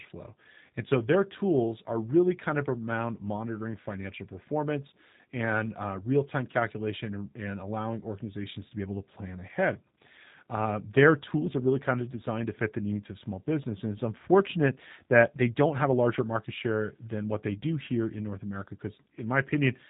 flow. And so their tools are really kind of around monitoring financial performance and uh, real time calculation and allowing organizations to be able to plan ahead. Uh, their tools are really kind of designed to fit the needs of small business. And it's unfortunate that they don't have a larger market share than what they do here in North America, because in my opinion,